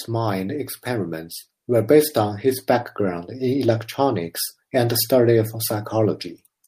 mind experiments were based on his background in electronics and study of psychology.